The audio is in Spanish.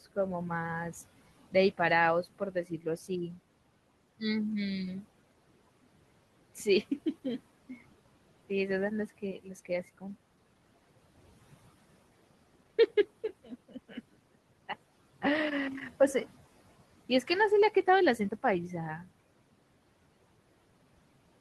como más de diparados, por decirlo así. Ujú, Sí, sí, esos son los que, los que así como... Pues sí. Y es que no se le ha quitado el acento paisa.